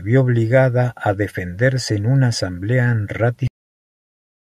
vio obligada a defenderse en una asamblea en Ratisbona.